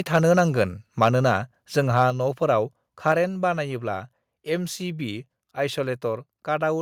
थानो नांगोन मानोना जोंहा न'फोराव खारेन (current) बानायोब्ला M C B (MCB) isolator cut आवट